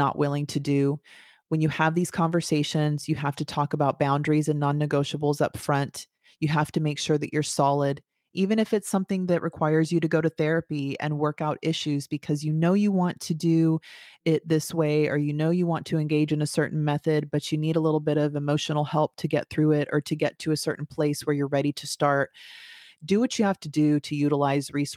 not willing to do. When you have these conversations, you have to talk about boundaries and non-negotiables up front. You have to make sure that you're solid even if it's something that requires you to go to therapy and work out issues because you know you want to do it this way or you know you want to engage in a certain method, but you need a little bit of emotional help to get through it or to get to a certain place where you're ready to start. Do what you have to do to utilize